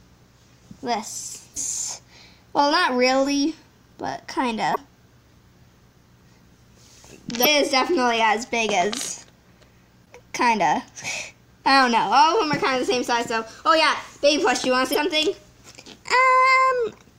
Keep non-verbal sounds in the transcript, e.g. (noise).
this. This well not really, but kinda. That is definitely as big as kinda. (laughs) I don't know. All of them are kind of the same size, though. Oh, yeah. Baby plush, do you want something? Um,